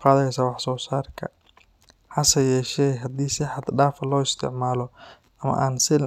qaadaysa wax-soosaarka. Hase yeeshee, haddii si xad dhaaf ah loo isticmaalo ama aan si